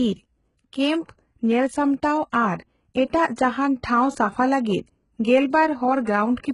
ᱤᱨ, ᱠᱮᱢᱯ ᱧᱮᱞᱥᱟᱢᱴᱟᱣ ᱟᱨ ᱮᱴᱟᱜ ᱡᱟᱦᱟᱸᱱ ᱴᱷᱟᱣ ᱥᱟᱯᱷᱟ ᱞᱟᱜᱤᱫ ᱜᱮᱞᱵᱟᱨ ᱦᱚᱲ ᱜᱨᱟᱣᱩᱱᱰᱠᱤᱯᱟᱨ